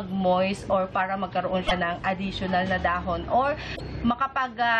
mag-moist or para magkaroon siya ng additional na dahon or makapaglabas